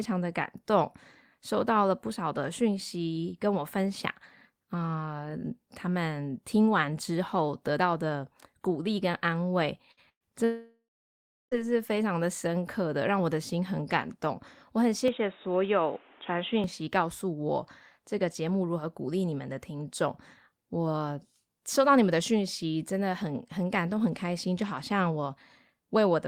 常的感动，收到了不少的讯息跟我分享。啊，他们听完之后得到的鼓励跟安慰，真事是非常的深刻的，让我的心很感动。我很谢谢所有传讯息告诉我这个节目如何鼓励你们的听众，我收到你们的讯息，真的很很感动，很开心，就好像我为我的